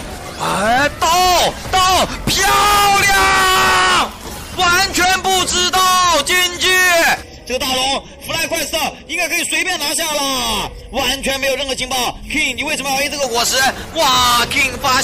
哎，到到，漂亮。这个大龙 f 弗莱克瑟应该可以随便拿下了，完全没有任何情报。King，你为什么要 A 这个果实？哇，King 发